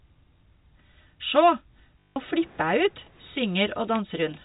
- Sjå, flippe æ ut, synger og danser hun.